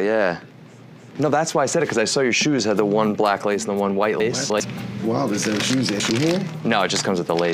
yeah. No, that's why I said it, because I saw your shoes had the one black lace and the one white lace. What? Wow, there's those shoes in here? No, it just comes with the